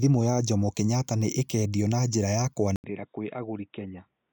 Thimũ ya Jomo Kenyatta nĩ ikendio na njĩra ya kwanĩrĩra kwĩ aguri kenya.